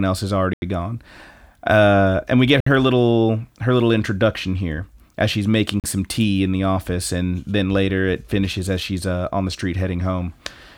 else is already gone. Uh, and we get her little her little introduction here as she's making some tea in the office, and then later it finishes as she's uh, on the street heading home.